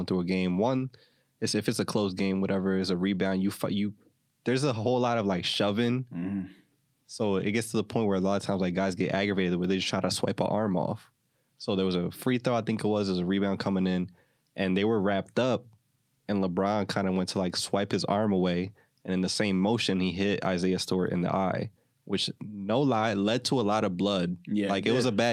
going through a game. One, it's if it's a close game, whatever is a rebound. You fight you. There's a whole lot of like shoving. Mm. So it gets to the point where a lot of times like guys get aggravated where they just try to swipe an arm off. So there was a free throw, I think it was, there's a rebound coming in, and they were wrapped up, and LeBron kind of went to like swipe his arm away, and in the same motion he hit Isaiah Stewart in the eye which no lie led to a lot of blood. Yeah, like it, it was a bad